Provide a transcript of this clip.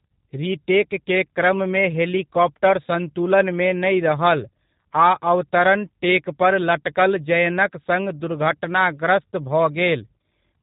रीटेकके क्रममे हेलीकॉप्टर सन्तुलनमे नहि रहल आ अवतरण टेक पर लटकल जयनक सङ्ग दुर्घटनाग्रस्त भऽ गेल,